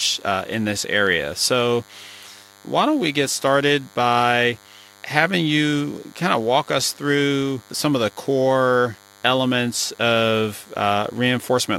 uh, in this area. So, why don't we get started by having you kind of walk us through some of the core elements of uh, reinforcement